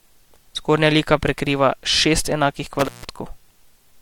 Zgornja lika prekriva šest enakih kvadratkov.